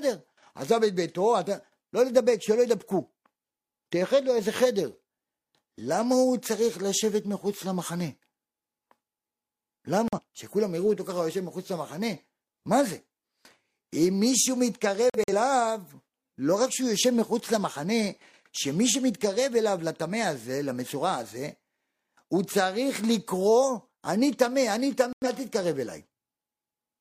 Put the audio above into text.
עזב את ביתו, אתה... לא לדבק, שלא ידבקו. תייחד לו איזה חדר. למה הוא צריך לשבת מחוץ למחנה? למה? שכולם יראו אותו ככה יושב מחוץ למחנה? מה זה? אם מישהו מתקרב אליו, לא רק שהוא יושב מחוץ למחנה, שמי שמתקרב אליו, לטמא הזה, למצורע הזה, הוא צריך לקרוא, אני טמא, אני טמא, תתקרב אליי.